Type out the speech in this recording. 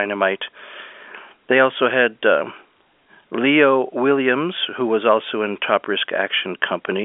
Dynamite. They also had um, Leo Williams, who was also in Top Risk Action Company,